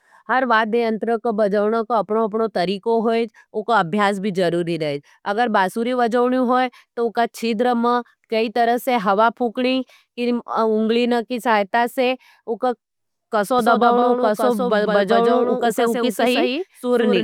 हर वाद्य यंत्र का बजवना का अपनो-अपनो तरीको होईज, उका अभ्यास भी जरूरी रहेज। अगर बासूरी बजवनी होई, तो उका छिद्र में कई तरसे हवा फूकनी, उंगलीना की सहायता से उका कसो दबावनु, कसो बजवनु, उका से उकी सही सूर